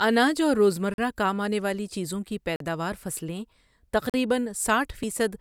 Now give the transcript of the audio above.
اناج اور روزمرہ کام آنے والی چیزوں کی پیداوار فصلیں تقریباً ساٹھ فیصد